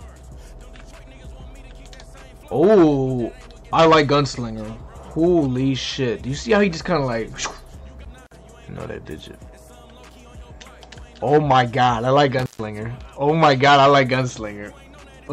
Oh, I like Gunslinger. Holy shit. Do you see how he just kind of like... No, that digit. Oh my god, I like Gunslinger. Oh my god, I like Gunslinger.